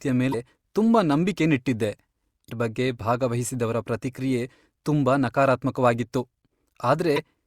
ಮೇಲೆ ತುಂಬಾ ನಂಬಿಕೆನ್ ಇಟ್ಟಿದ್ದೆ ಬಗ್ಗೆ ಭಾಗವಹಿಸಿದವ್ರ ಪ್ರತಿಕ್ರಿಯೆ ತುಂಬಾ ನಕಾರಾತ್ಮಕವಾಗಿತ್ತು, ಆದ್ರೆ